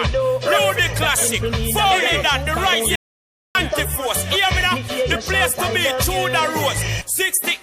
Rudy Classic, Fowlie that, the rising Shanty Force, Yamina, the place to be, Tudor Rose. 68